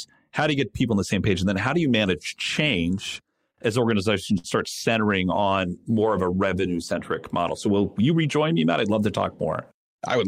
how do you get people on the same page, and then how do you manage change as organizations start centering on more of a revenue centric model? So will you rejoin me, Matt? I'd love to talk more. I would